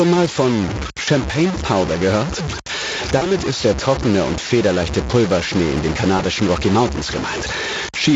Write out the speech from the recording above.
mal von Champagne Powder gehört? Damit ist der trockene und federleichte Pulverschnee in den kanadischen Rocky Mountains gemeint.